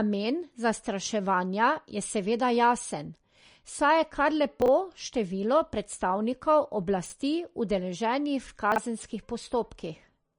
Namen zastraševanja je seveda jasen, saj je kar lepo število predstavnikov oblasti udeleženih v kazenskih postopkih.